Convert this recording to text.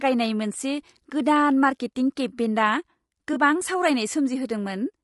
जागायनाय मोनसे गोदान मार्केटिं केम्पेइना गोबां सावरायनाय सोमजिहोदोंमोन